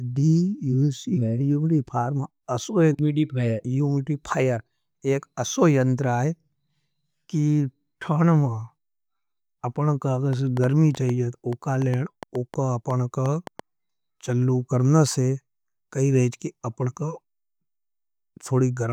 दी unity fire में असो एक एक असो यंटर आयत कि थानमा अपनका गर्मी चाहिए। तो उका लेड़ उका अपनका चलू करना से कही रहेज कि अपनका सोड़ी गर्म